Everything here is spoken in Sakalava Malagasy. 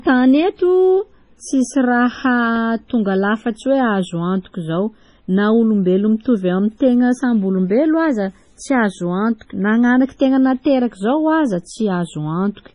tany eto, tsisy raha tongalafatsy hoe azo antoky zao na olombelo mitovy amin-tegna samy olombelo aza tsy azo antoky na gn'anakin-tegna nateraky tegna zao aza tsy azo antoky.